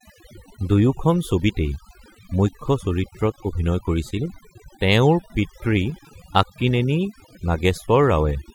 দুয়োখন ছবিতেই মুখ্য চৰিত্ৰত অভিনয় কৰিছিল তেওঁৰ পিতৃ আক্কিনেনি নাগেশ্বৰ ৰাও।